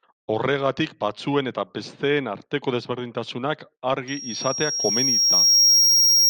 Horregatik, batzuen eta besteen arteko desberdintasunak argi izatea komeni da.